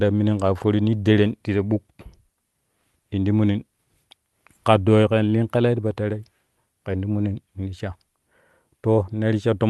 ta mini ke ta forini deren ti ta ɓuk in ti munin ka dooi ken lin kɛlɛi ti pa terei kɛn ti munin ti sha to ni ta sha